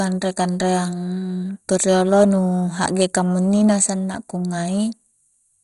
kanre-kanreang tu rioloa nu ha'ge kamunnina sanna ku ngai